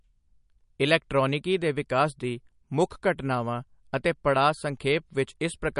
ਇਲੈਕਟਰਾਨਿਕੀ ਦੇ ਵਿਕਾਸ ਦੀ ਮੁੱਖਘਟਨਾਵਾਂ ਅਤੇ ਪੜਾਅ ਸੰਖੇਪ ਵਿੱਚ ਇਸ ਪ੍ਰਕਾਰ